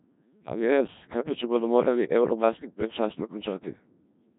Ali res, kaj pa če bodo morali eurobasket predčasno končati?